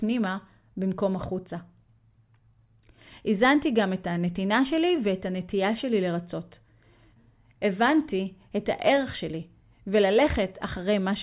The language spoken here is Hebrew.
פנימה במקום החוצה. איזנתי גם את הנתינה שלי ואת הנטייה שלי לרצות. הבנתי את הערך שלי וללכת אחרי מה